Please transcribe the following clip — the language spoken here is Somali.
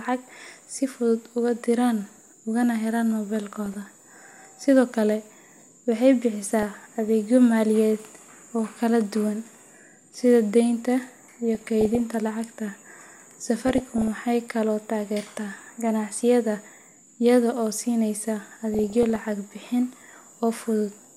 lacag si fudud ugu diraan ugana helaan moobilkooda, sidoo kale waxay bixisaa adeegyo maaliyadeed oo kala duwan sida deynta iyo kaydinta lacagta. Safaricom waxay kaloo taageertaa ganacsiyada iyada oo siinaysa adeegyo lacag bixin oo fudud